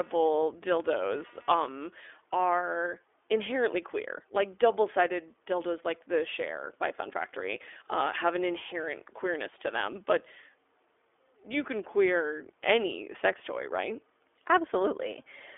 compatible dildos, um, are inherently queer. Like double sided dildos, like the Share by Fun Factory, uh, have an inherent queerness to them, but you can queer any sex toy, right? Absolutely.